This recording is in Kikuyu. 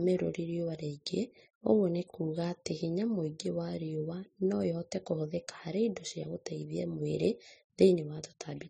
mĩrũri rĩũa rĩingĩ, ũguo nĩkuga atĩ hinya mũingĩ wa rĩũa noĩhote kũhũthĩka harĩ indo cia gũteithia mwĩrĩ thĩinĩ wa tũtambi